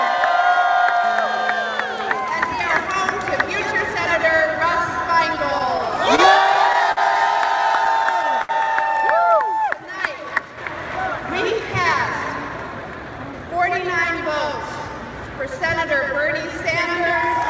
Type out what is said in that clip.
Senator Bernie Sanders.